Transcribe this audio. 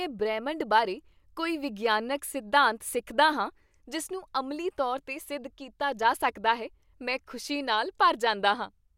ਬ੍ਰਹਿਮੰਡ ਬਾਰੇ ਕੋਈ ਵਿਗਿਆਨਕ ਸਿਧਾਂਤ ਸਿੱਖਦਾ ਹਾਂ ਜਿਸ ਨੂੰ ਅਮਲੀ ਤੌਰ 'ਤੇ ਸਿੱਧ ਕੀਤਾ ਜਾ ਸਕਦਾ ਹੈ, ਮੈਂ ਖੁਸ਼ੀ ਨਾਲ ਭਰ ਜਾਂਦਾ ਹਾਂ।